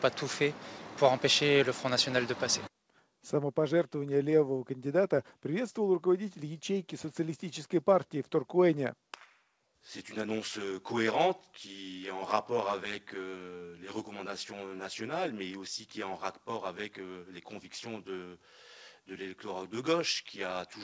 pas tout fait pour empêcher le Front National de passer. кандидата приветствовал руководитель ячейки социалистической партии в C'est une annonce euh, cohérente qui est en rapport avec euh, les recommandations nationales, mais aussi qui est en rapport avec les convictions de, l'électorat de gauche, qui a toujours